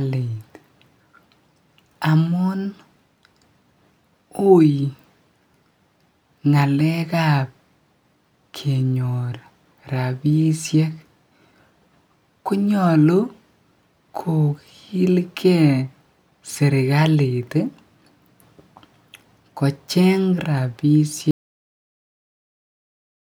amuun uii ngaeek ab kenyoor rabishek konyolu kogilge sekaliit iih kocheng rabishek